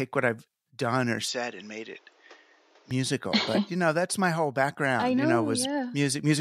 take what I've done or said and made it musical. But, you know, that's my whole background, know, you know, was yeah. music, musical